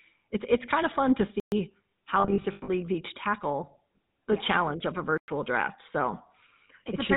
It's it's kind of fun to see how these different leagues each tackle the yeah. challenge of a virtual draft. So it's it a should,